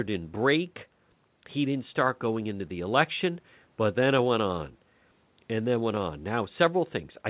didn't break. He didn't start going into the election, but then it went on and then went on. Now, several things. I